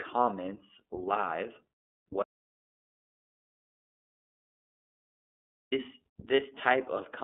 comments live what this this type of